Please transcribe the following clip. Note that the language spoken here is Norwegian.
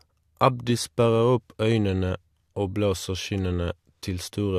Abdi sperrer opp øynene og blåser kinnene til store